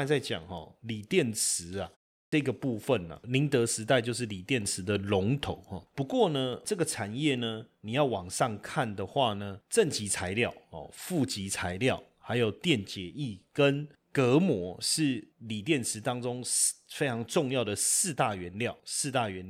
才在讲哈，锂电池啊这个部分呢，宁德时代就是锂电池的龙头哈。不过呢，这个产业呢，你要往上看的话呢，正极材料、哦负极材料，还有电解液跟隔膜是锂电池当中非常重要的四大原料，四大原